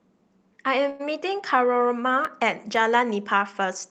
I am meeting Coraima at Jalan Nipah first